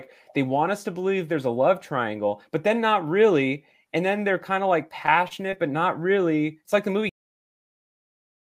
they want us to believe there's a love triangle, but then not really. And then they're kind of like passionate, but not really. It's like the movie